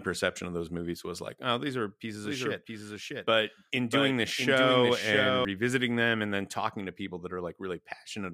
perception of those movies was like, oh, these are pieces of shit. But in doing this show and revisiting them and then talking to people that are like really passionate